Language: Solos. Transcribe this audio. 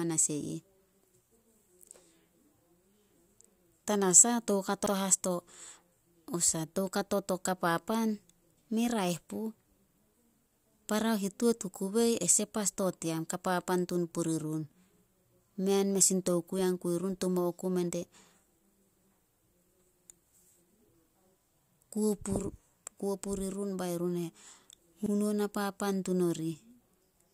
amanas e ih. Tanasah toukato as to toukato to ka papan, mei raeh puh. Para o hituot, kukubei e sep as dio team ka papan puri run. Mei a mes in tokui an kui i run. Tumou oku mendie, kuo purirun be run e hunana papan tun orih.